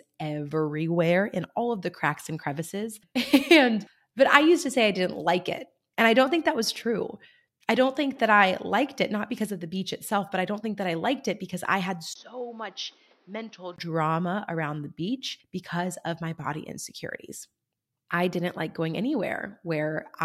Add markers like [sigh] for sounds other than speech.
everywhere in all of the cracks and crevices. [laughs] and, but I used to say I didn't like it. And I don't think that was true. I don't think that I liked it, not because of the beach itself, but I don't think that I liked it because I had so much mental drama around the beach because of my body insecurities. I didn't like going anywhere where